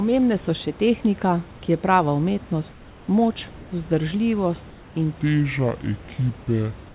Pomembne so še tehnika, ki je prava umetnost, moč, vzdržljivost in teža ekipe v